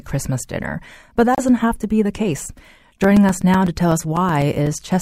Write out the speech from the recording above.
Christmas dinner. But that doesn't have to be the case. Joining us now to tell us why is Chester